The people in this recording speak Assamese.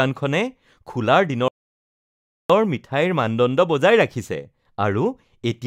দোকানখনে খোলাৰ দিনৰ নিজৰ মিঠাইৰ মানদণ্ড বজাই ৰাখিছে আৰু